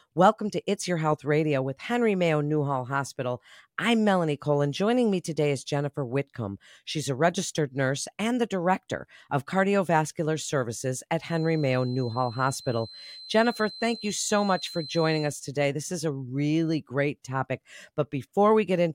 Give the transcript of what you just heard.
Welcome to It's Your Health Radio with Henry Mayo Newhall Hospital. I'm Melanie Cole, and joining me today is Jennifer Whitcomb. She's a registered nurse and the director of cardiovascular services at Henry Mayo Newhall Hospital. Jennifer, thank you so much for joining us today. This is a really really great topic. But before we get into